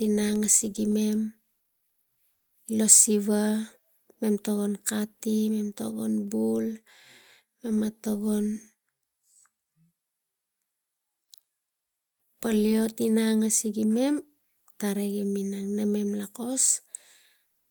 ina tigi mem lo siva ga togon katitang bul mema togon pal i ot ina angasigimem tara gi minang namem kus